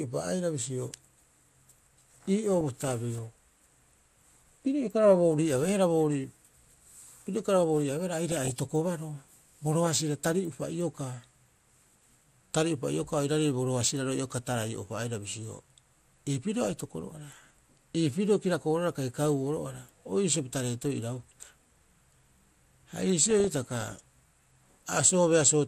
aira bisio ii'oo botabeo. Piro iokaraba boorii abeehara boorii, piro iokaraba boorii abeehara airai aitoko baroo, bo roasira, tari'opa iokaatari'opa iokaa oiraarei bo roasiraro ioka tarai'o'upa aira bisio, ii pirio aitokoro'ara, ii pirio kirakooro'ara kai kauooro'ara o iisio pita reetoiiu iraupita. Ha iisioi hitaka a soobeasoo